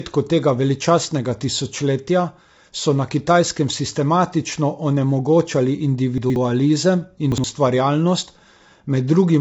tega veličastnega tisočletja, so na Kitajskem sistematično onemogočali individualizem in ustvarjalnost, med drugim